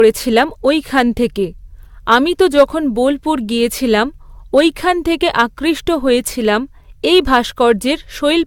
করেছিলাম ওইখান থেকে। আমি তো যখন বোলপুর গিয়েছিলাম, ওইখান থেকে আকৃষ্ট হয়েছিলাম এই ভাস্কর্য্যের শৈল্পিক